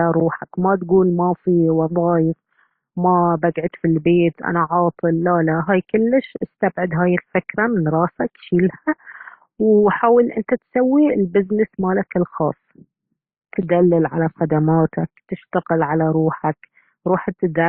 روحك ما تقول ما في وظايف ما بقعد في البيت أنا عاطل. لا لا هاي كلش استبعد هاي الفكرة من راسك شيلها وحاول أنت تسوي البزنس مالك الخاص تدلل على خدماتك تشتغل على روحك روح تدرب